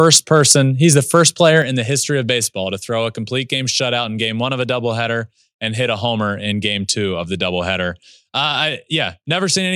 first person. He's the first player in the history of baseball to throw a complete game shutout in game one of a doubleheader and hit a homer in game two of the doubleheader. Uh, I, yeah, never seen